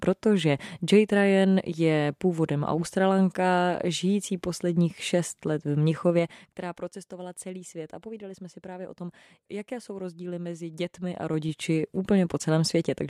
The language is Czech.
protože Jade Ryan je původem Australanka, žijící posledních šest let v Mnichově, která procestovala celý svět a povídali jsme si právě o tom, jaké jsou rozdíly mezi dětmi a rodiči úplně po celém světě, takže